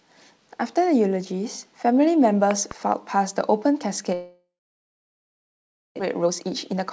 after the eulogies family members filed past the open casket red rose each in the